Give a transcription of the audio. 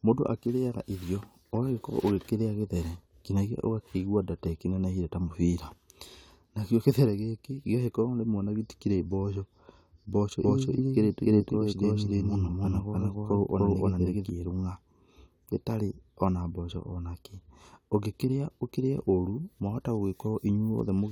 mũndũ akĩrĩaga irio, ũgagĩkorwo ũkĩrĩa gĩthere nginyagia ũgakĩigua nda ta ĩnenehire ta mũbira, nakĩo gĩthere gĩkĩ, gĩgagĩkorwo rĩmwe ona gĩtikĩrĩ mboco, mboco iria igĩkĩrĩtwo igagĩkorwo cirĩ nini mũno, kana gũgagĩkorwo ona nĩ gĩthere kĩerũ ng'a, gĩtarĩ o na mboco o na kĩ. Ũngĩkĩrĩa ũkĩrĩe ooru, mwahota gũgĩkorwo inyuothe